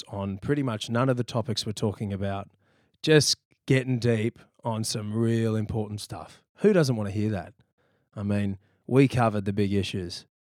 on pretty much none of the topics we're talking about, just getting deep on some real important stuff. Who doesn't want to hear that? I mean, we covered the big issues.